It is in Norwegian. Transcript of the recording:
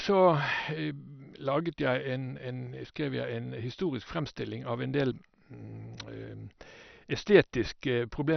så laget jeg en en e skrev jeg en historisk fremstilling av en del estetiske